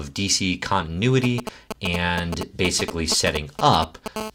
DC continuity and basically setting up